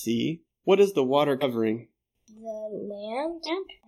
sea, what is the water covering? The land, land.